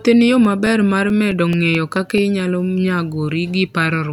en yo maber mar medo ng'eyo kaka inyalo nyagori gi parruok.